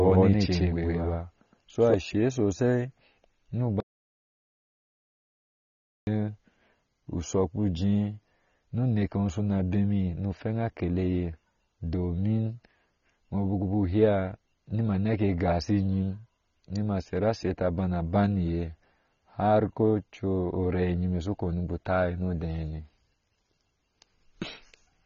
arɔɔonne ce ece egwee ba, so ashe sosai nu je u shukpon we nu uneke wɔɔ suna beme fed akeleye domin wɔɔ bik vbɔ hea nima neke gashiyim nima sar ashete aban aban niye, har ko ocu orai eyime shi kpeni taa no odee hanc.